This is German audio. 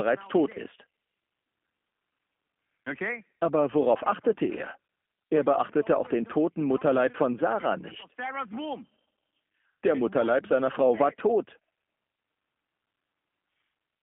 bereits tot ist. Aber worauf achtete er? Er beachtete auch den toten Mutterleib von Sarah nicht. Der Mutterleib seiner Frau war tot.